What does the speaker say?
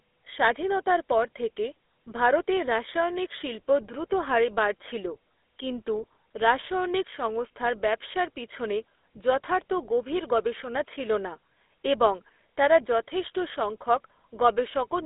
স্বাধীনতার পর থেকে ভারতের রাসায়নিক শিল্প দ্রুত হারে বাড়ছিল, কিন্তু, রাসায়নিক সংস্থার ব্যবসার পিছনে যথার্থ গভীর গবেষণা ছিল না, এবং তারা যথেষ্ট সংখ্যক গবেষকও